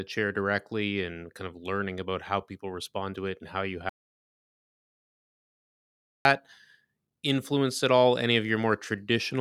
chair directly and kind of learning about how people respond to it and how you have that influenced at all any of your more traditional